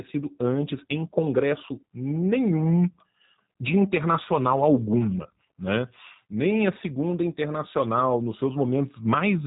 antes em congresso nenhum de internacional alguma né? Nem a segunda internacional, nos seus momentos mais